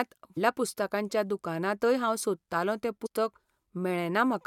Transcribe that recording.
व्हडल्या पुस्तकांच्या दुकानांतय हांव सोदतालों तें पुस्तक मेळ्ळें ना म्हाका.